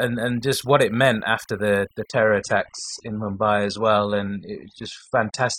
and and just what it meant after the the terror attacks in Mumbai as well and it was just fantastic